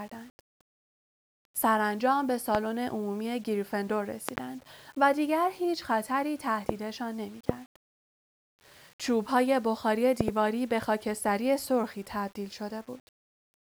کردند سرانجام به سالن عمومی گریفندور رسیدند و دیگر هیچ خطری تهدیدشان نمیکرد های بخاری دیواری به خاکستری سرخی تبدیل شده بود